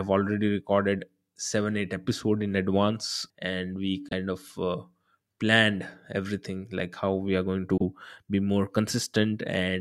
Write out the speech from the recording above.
have already recorded seven eight episode in advance and we kind of uh, planned everything like how we are going to be more consistent and